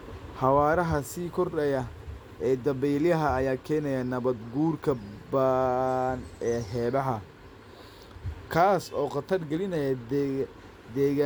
Xawaaraha sii kordhaya ee dabaylaha ayaa keenaya nabaad guurka ba'an ee xeebaha, kaas oo khatar gelinaya